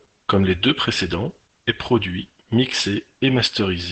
comme les deux précédents, est produit, mixé et masterisé